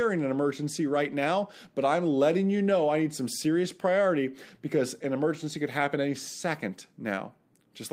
an emergency right now, but I'm letting you know I need some serious priority because an emergency could happen any second now. Just